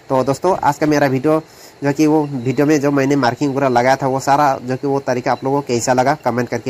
तो दोस्तों आज का मेरा वीडियो जो कि वो वीडियो में जो मैंने मार्किंग वगैरह लगाया था वो सारा जो कि वो तरीका आप लोगों को कैसा लगा कमेंट करके